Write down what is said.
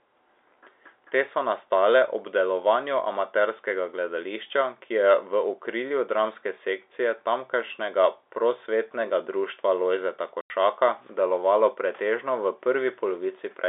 Te so nastale ob delovanju amaterskega gledališča, ki je v okrilju dramske sekcije tamkajšnjega Prosvetnega društva Lojzeta Košaka delovalo pretežno v prvi polovici